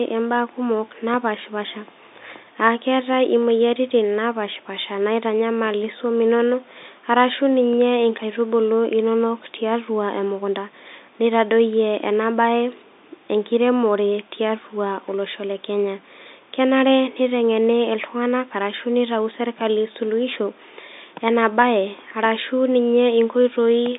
akeetae imoyiaritin napashipasha naitanyamal isum inonok ashu nkaitubulu inonok tiatua emukunda netadoyie enabae enkiremore tiatua olosho le kenya kenare nitau serkali suluishi enabae ashu